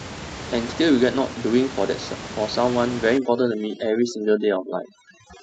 and still regret not doing for this for someone very important to me every single day of life